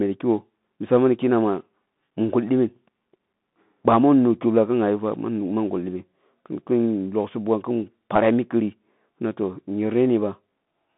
meti kigho misa mini ki nama ngul dibim? Bamin nu kubrah kin ghyabi fa kuma ngul dibiu? Kin loksu bugham kin pari ah mi kiri kine toh, yer reni ba